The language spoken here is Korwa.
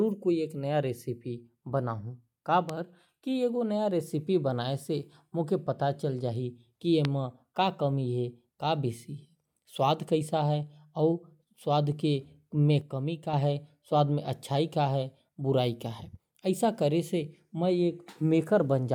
एक गो नवा रेसिपी बनाहु । नया रेसिपी बनाए से मोके पता चलीं की एमा का कम बेसी है। ऐसा करे से मैं एक मेकर बन